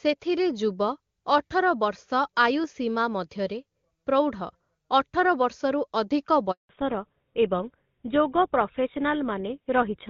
ସେଥିରେ ଯୁବ ଅଠର ବର୍ଷ ଆୟୁସୀମା ମଧ୍ୟରେ, ପ୍ରୌଢ଼ ଅଠର ବର୍ଷରୁ ଅଧିକ ବୟସର ଏବଂ ଯୋଗ ପ୍ରଫେସନାଲମାନେ ରହିଛନ୍ତି